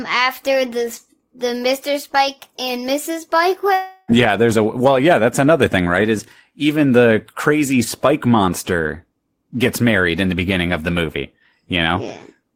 after this the Mr. Spike and Mrs. Spike wedding. Yeah, there's a well, yeah, that's another thing, right? Is even the crazy Spike monster gets married in the beginning of the movie, you know? Yeah.